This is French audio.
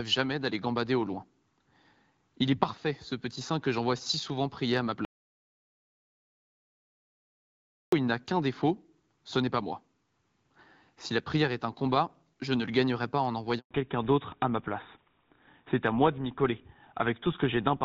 jamais d'aller gambader au loin. Il est parfait, ce petit saint que j'envoie si souvent prier à ma place. il n'a qu'un défaut, ce n'est pas moi. Si la prière est un combat, je ne le gagnerai pas en envoyant quelqu'un d'autre à ma place. C'est à moi de m'y coller, avec tout ce que j'ai